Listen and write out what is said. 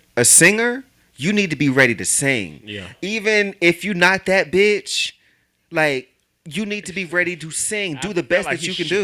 a singer, you need to be ready to sing. Yeah. Even if you're not that bitch, like you need to be ready to sing. Do I the best like that you can do.